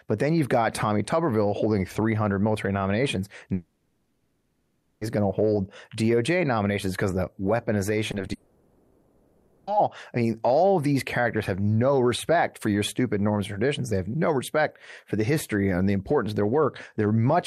But then you've got Tommy Tuberville holding 300 military nominations. Now he's going to hold DOJ nominations because of the weaponization of Paul. I mean, all of these characters have no respect for your stupid norms and traditions. They have no respect for the history and the importance of their work. They're much